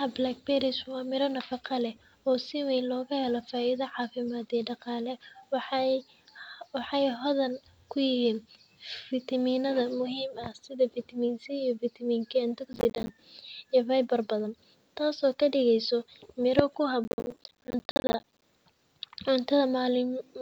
black harosoh wa miro nafaca la oo si waan loga halo faido cafimad iyo daqali waxay waxay hodan ku yihin viminada muhiim ah side vitiman c iyo vitiman k an togsimka iyo viber baadan taas oo ka digasho miro ku habon cuntada ,